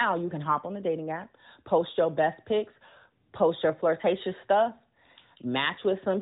you can hop on the dating app, post your best pics, post your flirtatious stuff, match with some